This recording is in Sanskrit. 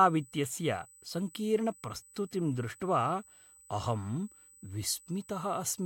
इत्यस्य सङ्कीर्णप्रस्तुतिं दृष्ट्वा अहं विस्मितः अस्मि।